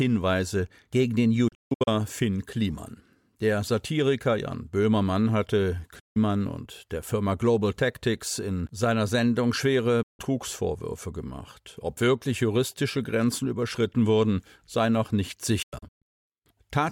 Hinweise gegen den YouTuber Finn Kliman. Der Satiriker Jan Böhmermann hatte Kliman und der Firma Global Tactics in seiner Sendung schwere Betrugsvorwürfe gemacht. Ob wirklich juristische Grenzen überschritten wurden, sei noch nicht sicher.